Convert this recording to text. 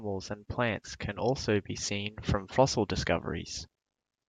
animals and plants can also be seen from fossil discoveries.